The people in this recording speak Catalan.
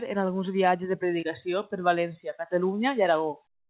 en alguns viatges de predicació per València, Catalunya i Aragó.